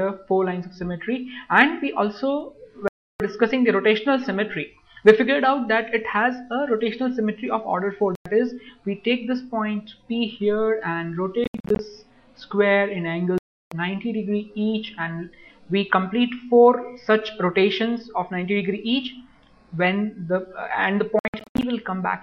a four lines of symmetry and we also when discussing the rotational symmetry we figured out that it has a rotational symmetry of order 4 that is we take this point P here and rotate this square in angles 90 degree each and we complete four such rotations of 90 degree each when the and the point P will come back